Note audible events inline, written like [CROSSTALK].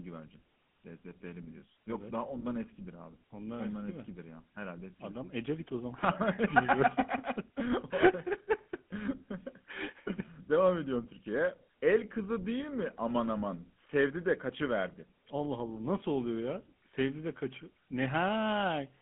Güvercin. DSP'li mi diyorsun? Yok evet. daha ondan eskidir abi. Ondan, ondan eski eskidir mi? ya. Herhalde eskidir. Adam Ecevit o zaman. [LAUGHS] [LAUGHS] [LAUGHS] [LAUGHS] Devam ediyorum Türkiye'ye. El kızı değil mi aman aman? Sevdi de kaçı verdi. Allah Allah nasıl oluyor ya? Sevdi de kaçı. Ne ha?